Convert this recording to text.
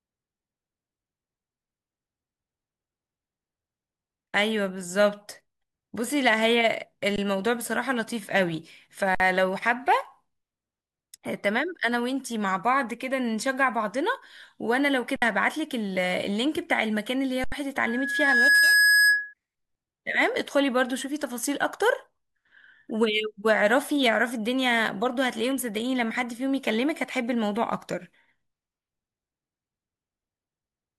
ايوه بالظبط بصي لا هي الموضوع بصراحه لطيف قوي فلو حابه آه، تمام انا وانتي مع بعض كده نشجع بعضنا وانا لو كده هبعتلك ال- اللينك بتاع المكان اللي هي راحت اتعلمت فيه على الواتساب تمام ادخلي برضو شوفي تفاصيل اكتر و... واعرفي اعرفي الدنيا برضو هتلاقيهم صدقيني لما حد فيهم يكلمك هتحبي الموضوع اكتر